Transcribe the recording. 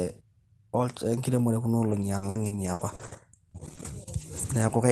ol enkiremore ekuna olong`i alang eniapa. Niaku